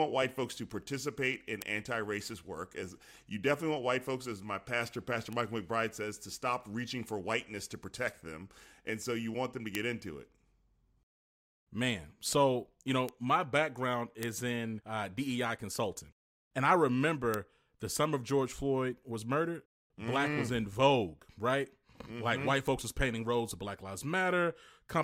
want white folks to participate in anti racist work. As You definitely want white folks, as my pastor, Pastor Michael McBride says, to stop reaching for whiteness to protect them. And so you want them to get into it. Man, so, you know, my background is in uh, DEI consulting. And I remember the summer of George Floyd was murdered, mm-hmm. black was mm. in vogue, right? Mm-hmm. Like white folks was painting roads of Black Lives Matter.